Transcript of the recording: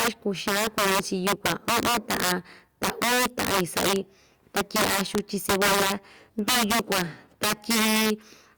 kuxan kuñi‑chi yukuan uꞌun taꞌan ta uñi taꞌan saꞌi ta tyiꞌi axu tyiꞌi cebolla ndɨꞌɨ yukuan ta tyiꞌi